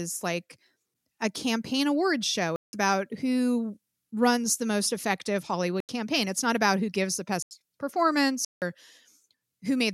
is like a campaign awards show about who runs the most effective hollywood campaign it's not about who gives the best performance or who made